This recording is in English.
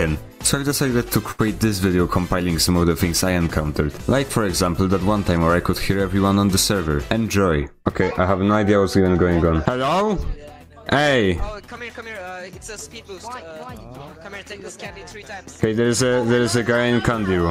So I've decided to create this video compiling some of the things I encountered. Like for example that one time where I could hear everyone on the server. Enjoy. Okay, I have no idea what's even going on. Hello? Hey! Oh, come here, come here, uh, it's a speed boost. Uh, come here, take this candy three times. Okay, there's a, there's a guy in candy room.